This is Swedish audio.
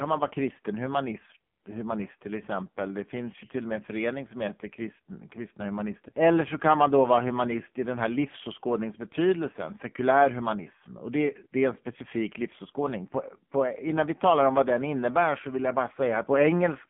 kan man vara kristen humanist humanist till exempel. Det finns ju till och med en förening som heter kristen, kristna humanister. Eller så kan man då vara humanist i den här livsåskådningsbetydelsen, sekulär humanism. Och det, det är en specifik livsåskådning. På, på, innan vi talar om vad den innebär så vill jag bara säga att på engelska